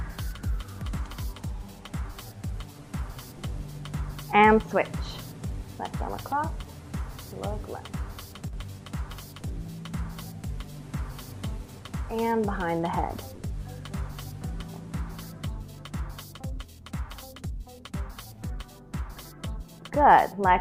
And switch. Left arm across, look left. And behind the head. Good, let